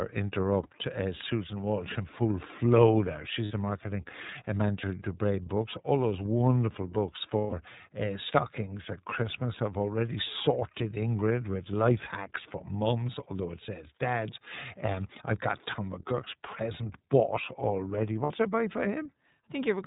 interrupt uh, Susan Walsh in full flow there. She's the marketing manager to Dubray Books. All those wonderful books for uh, stockings at Christmas. I've already sorted Ingrid with life hacks for mums, although it says dads. Um, I've got Tom McGurk's present bought already. What's I buy for him? I think you were